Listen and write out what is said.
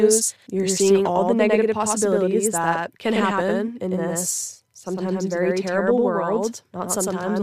news, you're seeing all the negative possibilities that can happen in this sometimes very terrible world. Not sometimes,